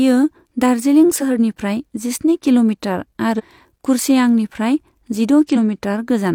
बेयो दार्जिलिं सोहोरनिफ्राय जिस्नि किल'मिटार आरो कुर्सेआंनिफ्राय जिद' किल'मिटार गोजान।